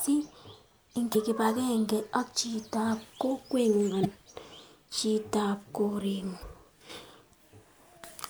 ingeik kipagenge ak chitab kokweng'ung anan chitab koreng'ung